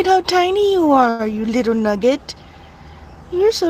at how tiny you are, you little nugget. You're so